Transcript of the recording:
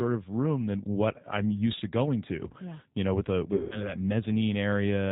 of room than what I'm used to going to. Yeah. You know, with a with mezzanine area